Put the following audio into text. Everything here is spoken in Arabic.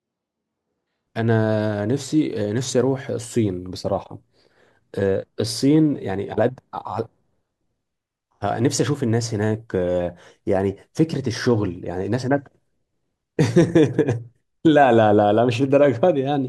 انا نفسي آه، نفسي اروح الصين بصراحه آه، الصين يعني على قد على- آه، نفسي اشوف الناس هناك آه، يعني فكره الشغل يعني الناس هناك لا لا لا لا مش للدرجه دي يعني